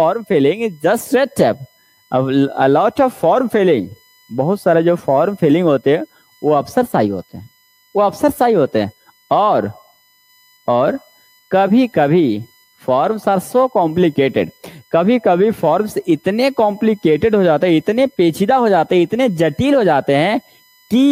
form filling is just rate अब lot of form filling बहुत सारे जो फॉर्म फिलिंग होते हैं वो अफसर शाही होते हैं वो अफसर शाही होते हैं और और कभी कभी फॉर्म्स आर सो कॉम्प्लिकेटेड कभी कभी फॉर्म्स इतने कॉम्प्लिकेटेड हो जाते हैं इतने पेचीदा हो जाते हैं इतने जटिल हो जाते हैं